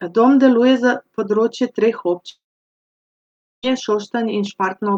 Dom deluje za področje treh občin, Šoštanj in Šmartno